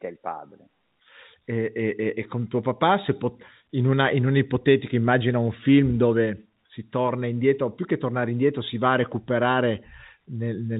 è il padre. E, e, e con tuo papà, se pot- in, una, in un ipotetico immagina un film dove si torna indietro, più che tornare indietro, si va a recuperare nel,